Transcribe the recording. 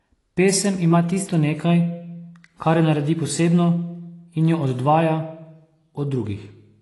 Pesem ima tisto nekaj, kar jo naredi posebno in jo oddvaja od drugih.